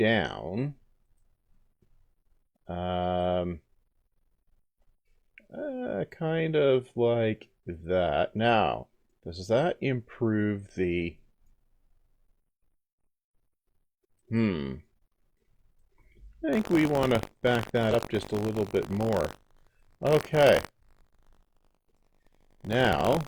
down, um, uh, kind of like that. Now, does that improve the... Hmm. I think we want to back that up just a little bit more. Okay. Now,